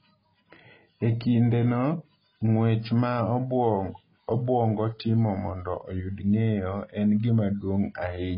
E kindeno, ng’wech ma obwongo timo mondo oyud ng’eyo en gima duong’ ahinya.